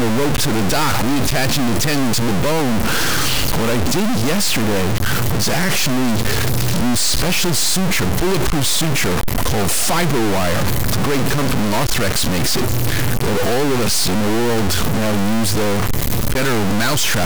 the rope to the dock, reattaching the tendon to the bone. What I did yesterday was actually use special suture, bulletproof suture called FiberWire. The great company Arthrex makes it. That all of us in the world now use their better mousetrap,